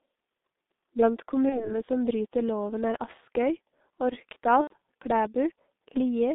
Blant kommunene som bryter loven er Askøy, Orkdal, Klæbu, Lier